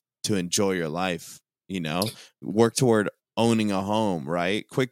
to enjoy your life, you know? Work toward owning a home, right?